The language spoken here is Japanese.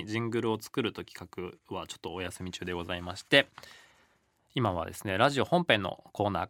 ジングルを作ると企画はちょっとお休み中でございまして今はですねラジオ本編のコーナー